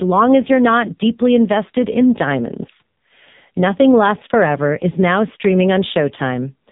long as you're not deeply invested in diamonds. Nothing Lasts Forever is now streaming on Showtime.